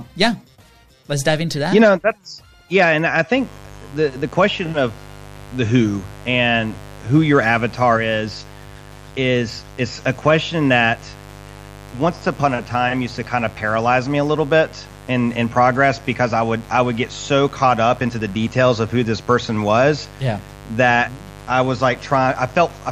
yeah. Let's dive into that. You know, that's yeah, and I think the the question of the who and who your avatar is is it's a question that once upon a time used to kind of paralyze me a little bit in in progress because I would I would get so caught up into the details of who this person was. Yeah. That I was like trying I felt I